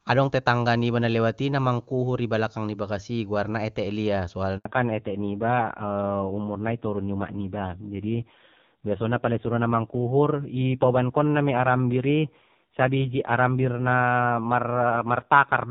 adong tetangga niba na lewat i na mangkuhur i balakang bagas i guarna etek lia soalna kan etek niba umur nai i toru ni umak niba jadi biasona pala isuruonna mangkuhur i paoban kon na mei arambir i sabijik arambir na mar-mar takar